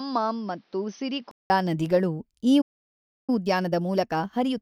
ರಾಮ್ಮಾಮ್ ಮತ್ತು ಸಿರಿಖೋಲಾ ನದಿಗಳು ಈ ಉದ್ಯಾನದ ಮೂಲಕ ಹರಿಯುತ್ತವೆ.